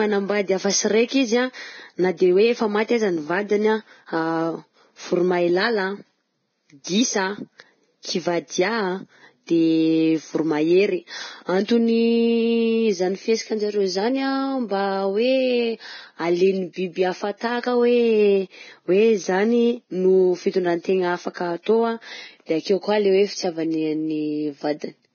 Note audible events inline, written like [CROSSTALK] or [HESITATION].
manambady afa-sy raika izy anh na de hoe maty aza ny vadiny anh [HESITATION] voromailala, gisa, kivàdia anh, de voromahery. _x000D_ Anton'ny [HESITATION] zany fihesika anjareo zany anh mba hoe alain'ny biby hafa tahaka hoe hoe izany no fitondran-tegna afaka atao anh de akeo koa lay hoe fitiavany an'ny vadiny.